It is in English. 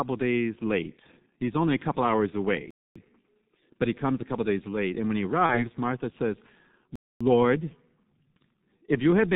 couple days late. He's only a couple hours away, but he comes a couple days late. And when he arrives, Martha says, Lord, if you had